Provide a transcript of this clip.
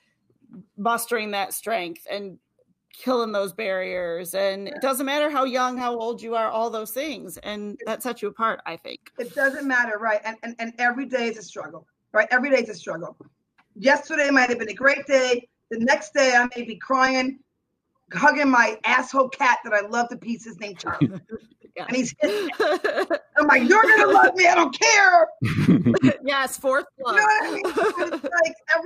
mustering that strength and killing those barriers and it doesn't matter how young how old you are all those things and that sets you apart i think it doesn't matter right and and, and every day is a struggle right every day is a struggle yesterday might have been a great day the next day, I may be crying, hugging my asshole cat that I love to pieces named Charlie. Yeah. And he's I'm like, you're gonna love me. I don't care. yes, fourth love. You know I mean? It's like every